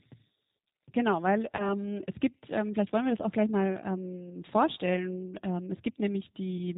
Genau, weil ähm, es gibt, ähm, vielleicht wollen wir das auch gleich mal ähm, vorstellen, ähm, es gibt nämlich die